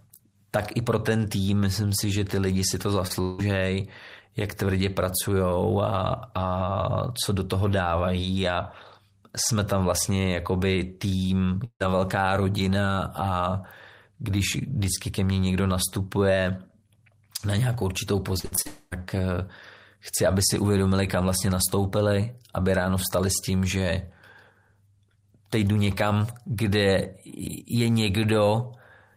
tak i pro ten tým myslím si, že ty lidi si to zasloužejí, jak tvrdě pracují a, a co do toho dávají a jsme tam vlastně jakoby tým, velká rodina a když vždycky ke mně někdo nastupuje na nějakou určitou pozici, tak eh, chci, aby si uvědomili, kam vlastně nastoupili, aby ráno vstali s tím, že teď jdu někam, kde je někdo,